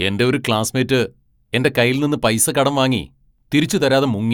എന്റെ ഒരു ക്ലാസ്സ്മേറ്റ് എന്റെ കൈയിൽ നിന്ന് പൈസ കടം വാങ്ങി തിരിച്ച് തരാതെ മുങ്ങി.